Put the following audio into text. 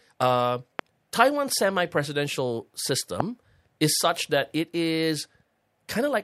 uh, Taiwan's semi-presidential system is such that it is kind of like